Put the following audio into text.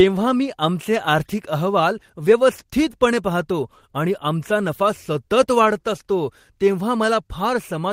जेव्हा मी आमचे आर्थिक अहवाल व्यवस्थितपणे पाहतो आणि आमचा नफा सतत वाढत असतो, तेव्हा मला फार